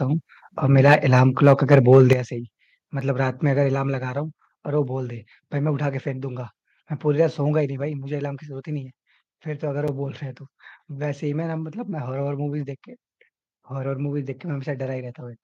हूँ और मेरा अलार्म क्लॉक अगर बोल दे ऐसे ही मतलब रात में अगर अलार्म लगा रहा हूँ और वो बोल दे भाई मैं उठा के फेंक दूंगा मैं पूरी रात सोऊंगा ही नहीं भाई मुझे अलार्म की जरूरत ही नहीं है फिर तो अगर वो बोल रहे हैं तो वैसे ही मैं ना मतलब मैं हॉरर मूवीज देख के हॉरर मूवीज देख के मैं हमेशा डरा ही रहता हूँ एक